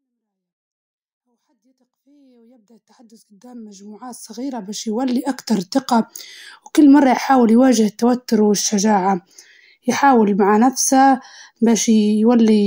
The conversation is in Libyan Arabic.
المراية، أو مع حد يوثق فيه، ويبدأ يتكلم قدام مجموعات صغيرة من الناس باش يولي عنده ثقة أكثر، وكل مرة يحاول يواجه التوتر هذا اللي